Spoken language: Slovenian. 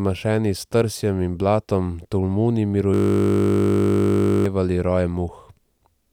zamašeni s trsjem in blatom, tolmuni mirujoče rojevali roje muh.